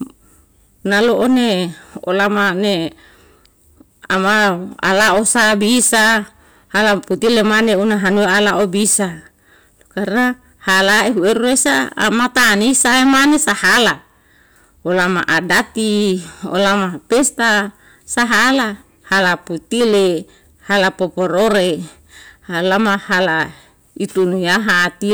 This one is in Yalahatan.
nalo'o ne olama ne ama ala'o sa bisa, halam kutile mane hanue ala obisa karna halae uweru resa hamata anisae mane sa hala ulama adati, ulama pesta sahala, hala pitela, hala poporore. halama hala itunuyaha